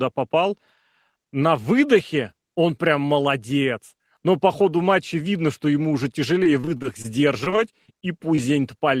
попал. На выдохе он прям молодец. Но по ходу матча видно, что ему уже тяжелее выдох сдерживать, и пузень-то